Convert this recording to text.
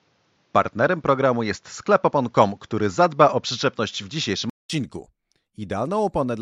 Partnerem programu jest sklepopon.com, który zadba o przyczepność w dzisiejszym odcinku. Idealną oponę dla